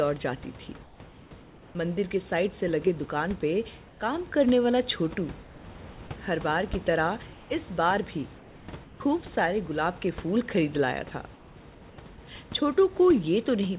दौड़ जाती थी मंदिर के साइड से लगे दुकान पे काम करने वाला छोटू हर बार की तरह इस बार भी खूब सारे गुलाब के फूल खरीद लाया था छोटू को ये तो नहीं